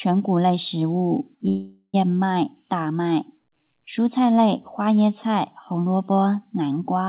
全谷类食物、燕麦、大麦、蔬菜类花椰菜、红萝卜、南瓜、